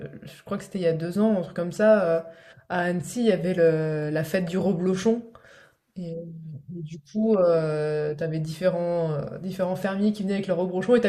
je crois que c'était il y a 2 ans, un truc comme ça, heu, à Annecy, il y avait le la fête du reblochon. Et, euh, et du coup, euh, tu différents, euh, différents fermiers qui venaient avec leurs reblochons et